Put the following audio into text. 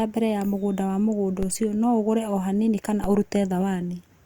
mbere ya mũgũnda wa mũgũnda ũcio, no ũgũre o hanini kana ũrute thawani